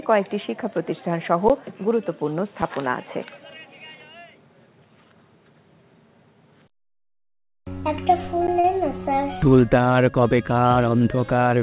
কয়েকটি শিক্ষা প্রতিষ্ঠান সহ গুরুত্বপূর্ণ স্থাপনা আছে একটা ফুল নেন না স্যার চুল তার কবেকার অন্ধকার